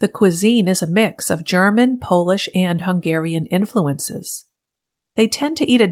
The cuisine is a mix of German, Polish, and Hungarian influences. They tend to eat a